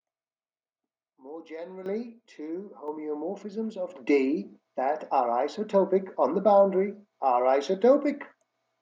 More generally, two homeomorphisms of "D" that are isotopic on the boundary are isotopic.